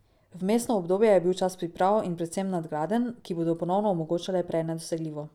Vmesno obdobje je bil čas priprav in predvsem nadgradenj, ki bodo ponovno omogočale prej nedosegljivo.